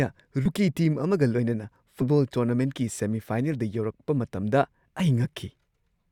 Rookie team ꯑꯃꯒ ꯂꯣꯏꯅꯅ football ꯇꯣꯔꯅꯥꯃꯦꯟꯠꯀꯤ ꯁꯦꯃꯤ-ꯐꯥꯏꯅꯦꯜꯗ ꯌꯧꯔꯛꯄ ꯃꯇꯝꯗ ꯑꯩ ꯉꯛꯈꯤ ꯫